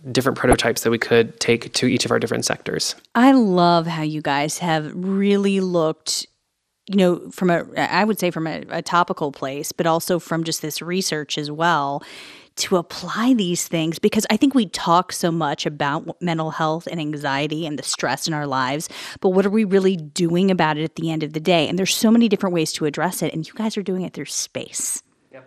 different prototypes that we could take to each of our different sectors. I love how you guys have really looked you know from a i would say from a, a topical place but also from just this research as well to apply these things because I think we talk so much about mental health and anxiety and the stress in our lives, but what are we really doing about it at the end of the day? And there's so many different ways to address it, and you guys are doing it through space